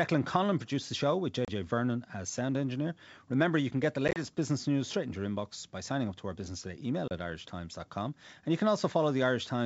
Declan Conlon produced the show with JJ Vernon as sound engineer. Remember, you can get the latest business news straight into your inbox by signing up to our Business Today email at irishtimes.com. And you can also follow the Irish Times